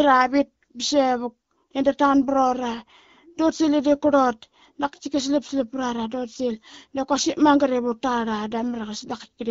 avit ba sevuk dratagan brura dun sil ip qurlun dap qaitkika slap slap prara dun sil i quasik magat ivut drala da ma maragas. Da qaitkika